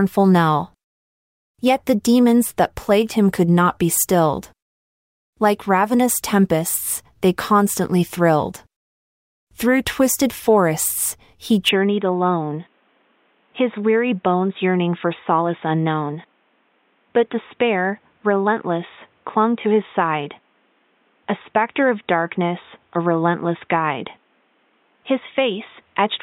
mournful knell. Yet the demons that plagued him could not be stilled. Like ravenous tempests, they constantly thrilled. Through twisted forests, he journeyed alone, his weary bones yearning for solace unknown. But despair, relentless, clung to his side. A specter of darkness, a relentless guide. His face, etched